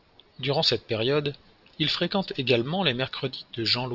Durant cette période, il fréquente également les mercredis de Jean-Louis